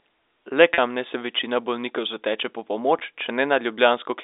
Le kam naj se večina bolnikov zateče po pomoč, če ne na ljubljansko